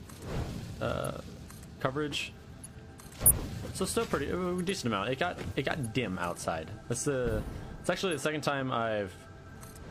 uh, coverage. So still pretty decent amount. It got it got dim outside. That's the it's actually the second time I've